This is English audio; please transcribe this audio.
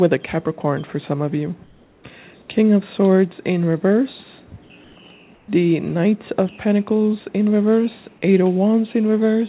with a Capricorn for some of you. King of Swords in reverse, the Knight of Pentacles in reverse, Eight of Wands in reverse,